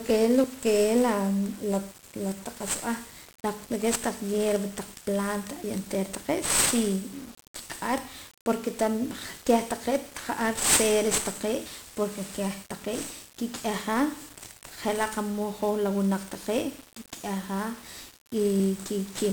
es lo ke es la taq qa'sa b'eh lo ke es taq hierva taq planta y onteera taqee' sii nk'ar porke kieh taqee' ja'ar seres taqee' porke kieh taqee' kik'eja je' laa' qa'mood hoj la winaq taqee' kik'eja y kikima